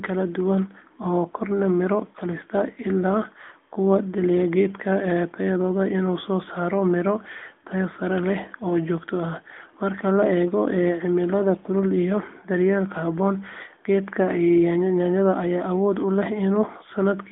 kala duwan oo kordhiya miro dhalista, taasoo ka dhigaysa geedka yaanyada inuu soo saaro midho tayo sare leh oo joogto ah. Marka la eego cimilada kulul iyo daryeelka habboon, geedka yaanyada ayaa awood u leh inuu sannadkii